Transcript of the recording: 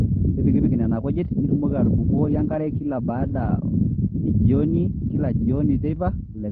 nipikpik Nena kujit nitumoki atubukokibukoki enk'are Kala baada ejioni kila jioni teipa